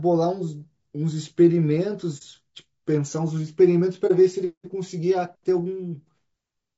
bolar uns, uns experimentos, tipo, pensar uns experimentos para ver se ele conseguia ter algum,